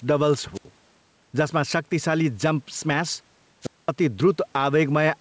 doubles जसमा शक्तिशाली jump smash अति द्रुत आवेगमय